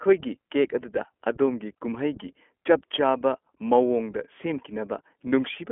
ꯑꯩꯈꯣꯢꯒꯤ ꯀꯦꯛ ꯑꯗꯨꯗ ꯑꯗꯣꯝꯒꯤ ꯀꯨꯝꯍꯩꯒꯤ ꯆꯞ ꯆꯥꯕ ꯃꯑꯣꯡꯗ ꯁꯦꯝꯈꯤꯅꯕ ꯅꯨꯡꯁꯤꯕ